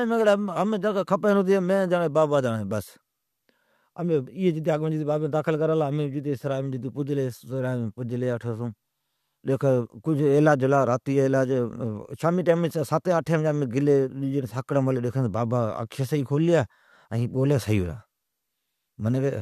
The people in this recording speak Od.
جیون کرا مین جاڑین بابا جاڑین، سامین جی ساتین آٹھین بجی پجلی، علاج ھلا، ساکڑی ڈیکھون تو بابی آنکھیا کھوللیا مین پوچھلی کہ ھوی مانجی